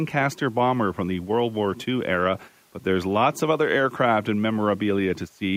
Lancaster bomber from the World War II era, but there's lots of other aircraft and memorabilia to see.